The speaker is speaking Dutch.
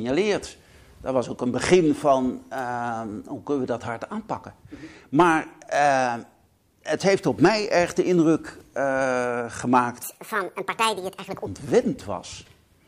gesignaleerd. Dat was ook een begin van ehm, hoe kunnen we dat hard aanpakken. Maar ehm, het heeft op mij erg de indruk eh, gemaakt van een partij die het eigenlijk ontwend was